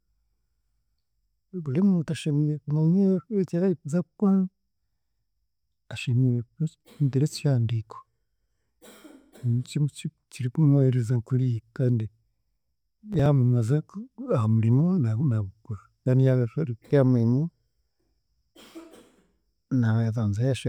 ashemeriire ku- kugira ekihandiiko kiri kirikumwohereza kuri kandi yaaba naaza aha murimo nagu nagukora kandi yaaba naaruga aha murimo, nabanza yaashaba